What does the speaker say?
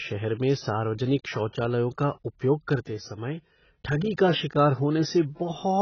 शहर में सार्वजनिक शौचालयों का उपयोग करते समय ठगी का शिकार होने से बहुत